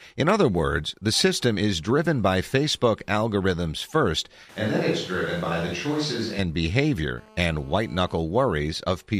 In other words, the system is driven by Facebook algorithms first, and then it's driven by the choices and behavior and white knuckle worries of